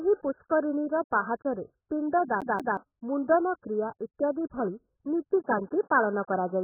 ଏହି ପୁଷ୍କରିଣୀର ପାହାଚରେ ପିଣ୍ଡଦାନ, ମୁଣ୍ଡନ କ୍ରିୟା ଇତ୍ୟାଦି ଭଳି ନୀତିକାନ୍ତି ପାଳନ କରାଯାଇଥାଏ